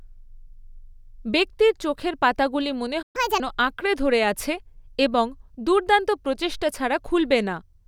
ব্যক্তির চোখের পাতাগুলি মনে হয় যেন আঁকড়ে ধরে আছে এবং দুর্দান্ত প্রচেষ্টা ছাড়া খুলবে না।